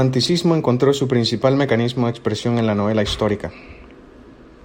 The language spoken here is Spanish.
romanticismo encontró su principal mecanismo de expresión en la novela histórica.